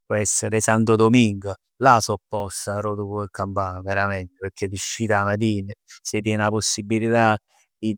pò essere Santo Domingo, là sò post arò tu può campà verament pecchè t' scit 'a matin si tien 'a possibilità 'e